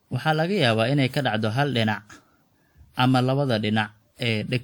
Waxa laga yaabaa inay ka dhacdo hal dhinac (hal dhinac) ama labada dhinac (labada dhinac) ee